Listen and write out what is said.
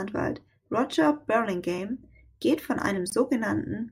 Staatsanwalt "Roger Burlingame" geht von einem sogenannten